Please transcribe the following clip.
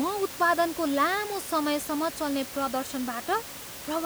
म उत्पादनको लामो समयसम्म चल्ने प्रदर्शनबाट